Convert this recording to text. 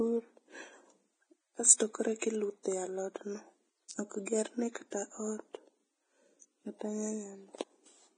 bur asto korka ilute alot no, ok ger ne kata ot kata